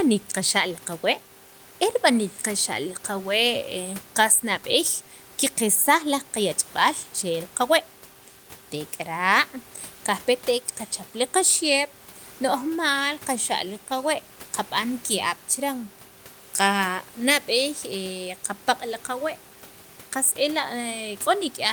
rib'aniik qaxa' li qawee' qas nab'eey qaqelsaj laj qayach'b'al chel qawee' tek'ara' kajpetek kachap li qaxeb' nojmaal qaxa' li li qawee' qab'an ki'ab' chiran qa nab'eey qapaq' li qawee' qas ela' k'o nik'yak